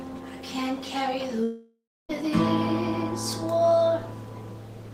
can't carry the of